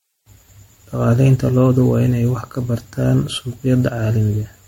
Dhaqanleyda lo'du waa inay wax ka bartaan suuqyada caalamiga ah.